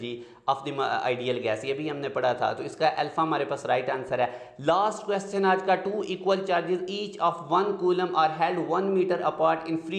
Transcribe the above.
of the ideal gas ये भी हमने पढ़ा था तो इसका अल्फा हमारे पास राइट right आंसर है लास्ट क्वेश्चन आज का two equal charges each of one coulomb are held one metre apart in free